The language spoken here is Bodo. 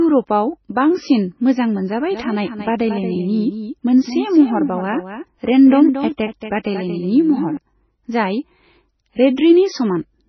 इउर'पआव बांसिन मोजां मोनजाबाय थानाय बादायलायनायनि मोनसे महरबावा रेन्दम एटेक बादायलायनायनि महर, जाय रेदरिनि समान,